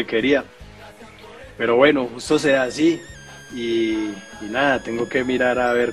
quería. Pero bueno, justo sea así. Y, nada, tengo que mirar a ver